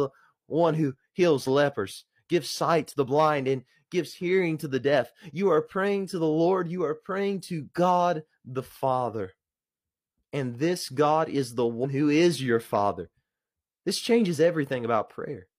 one who heals lepers, gives sight to the blind, and gives hearing to the deaf. You are praying to the Lord. You are praying to God the Father. And this God is the one who is your Father. This changes everything about prayer.